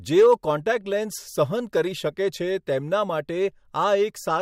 જેઓ contact lens સહન કરી શકે છે તેમના માટે આ એક સારો